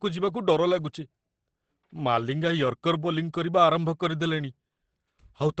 ଯିବାକୁ ଡର ଲାଗୁଚି । ମାଲିଙ୍ଗା ୟର୍କର ବୋଲିଂ କରିବା ଆରମ୍ଭ କରିଦେଲେଣି ଆଉ